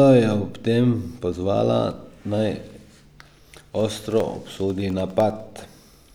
je ob tem pozvala, naj ostro obsodi napad.